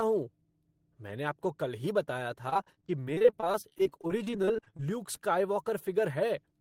हूँ। मैंने आपको कल ही बताया था कि मेरे पास एक ओरिजिनल ल्यूक स्काईवॉकर फ़िगर है।